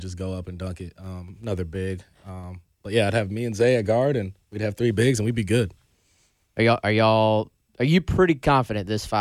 just go up and dunk it. Um, another big. Um, but yeah, I'd have me and Zay at guard, and we'd have three bigs, and we'd be good. Are y'all? Are y'all? Are you pretty confident this